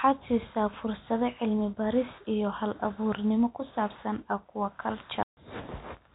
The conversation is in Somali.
waxaad siisaa fursado cilmi-baaris iyo hal-abuurnimo ku saabsan aquaculture.